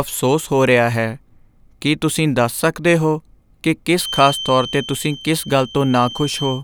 ਅਫ਼ਸੋਸ ਹੋ ਰਿਹਾ ਹੈ। ਕੀ ਤੁਸੀਂ ਦੱਸ ਸਕਦੇ ਹੋ ਕਿ ਕਿਸ ਖਾਸ ਤੌਰ 'ਤੇ ਤੁਸੀਂ ਕਿਸ ਗੱਲ ਤੋਂ ਨਾਖੁਸ਼ ਹੋ?